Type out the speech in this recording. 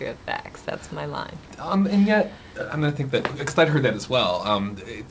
of facts. That's my line. Um, and yet, I'm going to think that because I'd heard that as well. Um, it's